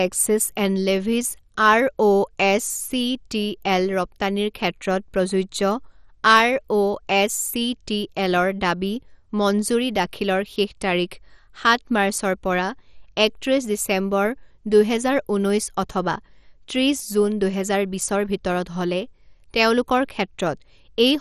taxes and levies R O S C T L ৰপ্তানীৰ ক্ষেত্ৰত প্ৰযোজ্য R O S C T এলৰ দাবী মঞ্জুৰী দাখিলৰ শেষ তাৰিখ সাত মাৰ্চৰ পৰা একত্ৰিছ ডিচেম্বৰ দুহেজাৰ ঊনৈছ অথবা ত্ৰিছ জুন দুহেজাৰ বিছৰ ভিতৰত হ'লে তেওঁলোকৰ ক্ষেত্ৰত এই